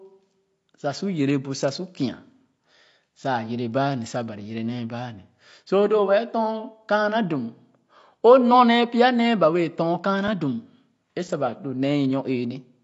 sa su yɛrɛ bu sa su kia sa yɛrɛ ba ane sa Ban yɛre̱ne ba a ne so doo wɛɛ tɔn kaana dum o nɔr nee pija nee ba wɛɛ tɔn kaana dum éé-ni